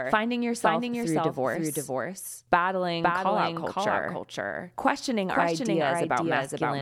finding yourself through divorce, battling call out culture, questioning our ideas about